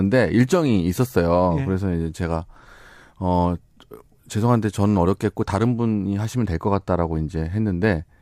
일정이 있었어요. 예. 그래서 이제 제가, 어, 죄송한데 저는 어렵겠고 다른 분이 하시면 될 것 같다라고 이제 했는데